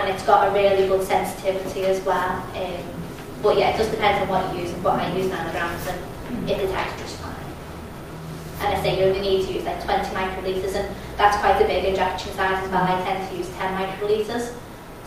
and it's got a really good sensitivity as well. Um, but yeah, it just depends on what you're using, but I use nanograms and it detects just and I say you only need to use like 20 microlitres and that's quite a big injection size as well. I tend to use 10 microlitres.